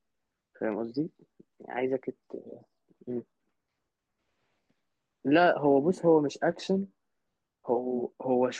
فاهم قصدي عايزك ت... م. لا هو بص هو مش اكشن هو هو